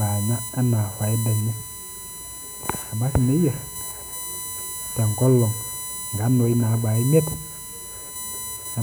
anya enaa faida enye. Ebaiki neyier tenkolong inkanoi naabaya imiet,